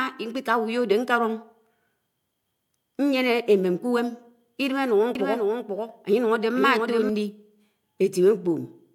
ikpeka uyo̱ àde nkelùng ñyenè èmem kè ugwem ídem ànuh àkpuho̱